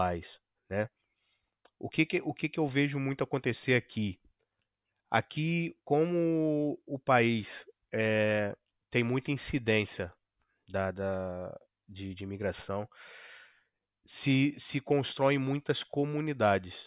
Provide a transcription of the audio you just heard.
Né? O, que, que o que, que eu vejo muito acontecer aqui? Aqui, como o país é, tem muita incidência da, da de, de, imigração, se, se constroem muitas comunidades